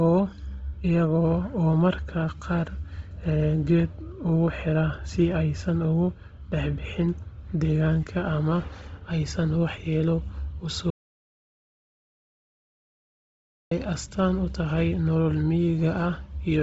iyaga oo mararka qaar geed ugu xidha si aysan uga dhex bixin deegaanka ama aysan waxyeelo uga soo astaan u tahay nolol miyiga ah iyo